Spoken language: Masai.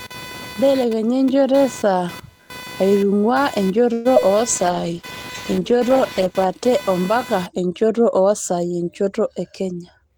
mbelekenya enchoto esaa aitung'uaa enchoto oosaai enchoto epate ompaka enchoto oosaai enchoto ekenya